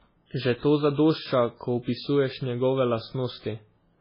Že to zadošča, ko opisuješ njegove lastnosti.